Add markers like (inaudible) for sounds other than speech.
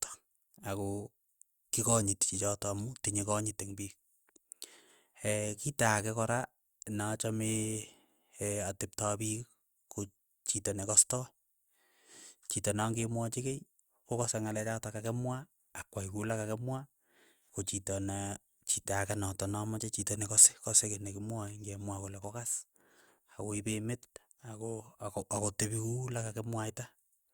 ako kikonyiti chichotok amu tinye konyitb eng' piik. (hesitation) kito ake kora nachame (hesitation) atepto piik ko chito nekastoi, chito na ng'emwachikei kokase ng'alek chotok kakimwaa ak kwai ku lakakimwa, kochito ne chito ake notok namache, chito nekase kase kiy nekimwae, ng'emwa kole kokas. akoipe met, ako ako akotepi kuu lakakimwaita,